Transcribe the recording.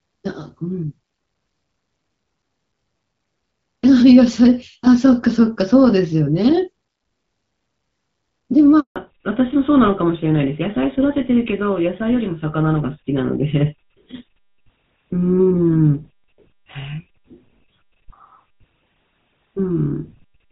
あ、うん。野菜、あ、そっかそっか、そうですよね。でもまわ私もそうなのかもしれないです。野菜育ててるけど、野菜よりも魚のが好きなので。うん。へーうん。